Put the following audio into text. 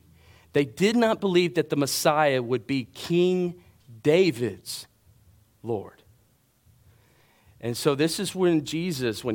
they did not believe that the Messiah would be King David's Lord. And so this is when Jesus, when